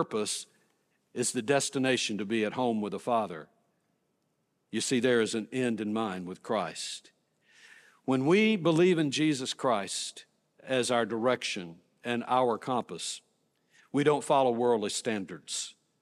purpose is the destination to be at home with the Father you see, there is an end in mind with Christ. When we believe in Jesus Christ as our direction and our compass, we don't follow worldly standards.